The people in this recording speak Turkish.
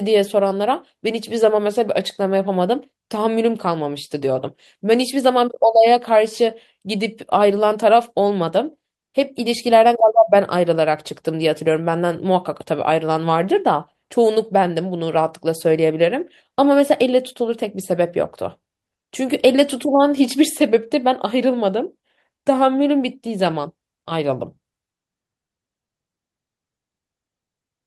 diye soranlara ben hiçbir zaman mesela bir açıklama yapamadım. Tahammülüm kalmamıştı diyordum. Ben hiçbir zaman bir olaya karşı gidip ayrılan taraf olmadım. Hep ilişkilerden galiba ben ayrılarak çıktım diye hatırlıyorum. Benden muhakkak tabii ayrılan vardır da çoğunluk bendim bunu rahatlıkla söyleyebilirim. Ama mesela elle tutulur tek bir sebep yoktu. Çünkü elle tutulan hiçbir sebepte ben ayrılmadım. Tahammülüm bittiği zaman ayrıldım.